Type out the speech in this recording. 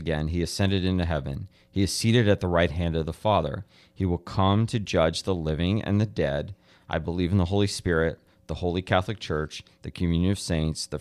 again. He ascended into heaven. He is seated at the right hand of the Father. He will come to judge the living and the dead. I believe in the Holy Spirit the Holy Catholic Church, the communion of saints, the